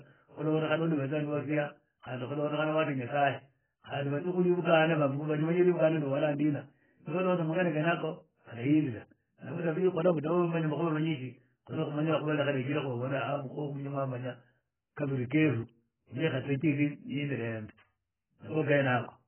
khuolondekhana khuli mundu wabetsa walia na khandi khulondekhana tsu warhia nyasaye khandi batsie mwibukhana bamanye libukhana libola ndina ni balonda mangana khene yakho balahindira na butsa bilhola nib o bamanya makhuba mengi khutsa khumanaya babola makhuba khe mirembe ni kho khene yakho.